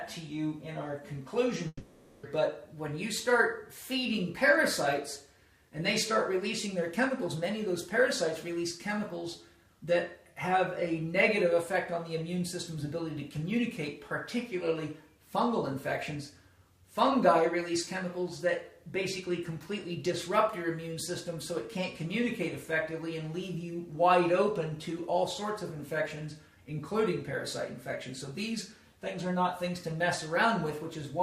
to you in our conclusions but when you start feeding parasites and they start releasing their chemicals, many of those parasites release chemicals that have a negative effect on the immune system's ability to communicate, particularly fungal infections. Fungi release chemicals that basically completely disrupt your immune system so it can't communicate effectively and leave you wide open to all sorts of infections including parasite infection. So these things are not things to mess around with, which is